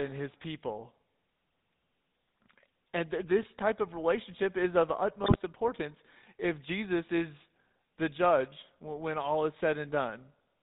and his people. And th- this type of relationship is of utmost importance if Jesus is the judge w- when all is said and done.